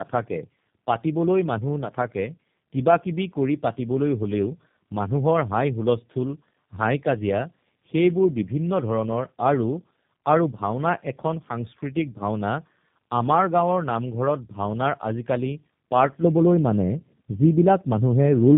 নাথাকে পাতিবলৈ মানুহ নাথাকে কিবাকিবি কৰি পাতিবলৈ হ'লেও মানুহৰ হাই-হুলস্থুল হাই-কাজিয়া সেইবোৰ বিভিন্ন ধৰণৰ আৰু আৰু ভাওনা এখন সাংস্কৃতিক ভাওনা আমাৰ গাঁৱৰ নামঘৰত ভাওনাৰ আজিকালি পাৰ্ট ল'বলৈ মানে যিবিলাক মানুহে